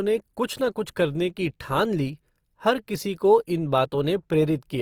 ने, कुछ न कुछ करने की ठान ली, हर किसी को इन बातों ने प्रेरित किया